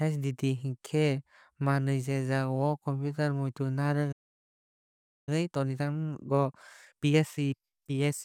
HDD hinkhe manwi je jagao computer muitu narwgwui tonijago. PSU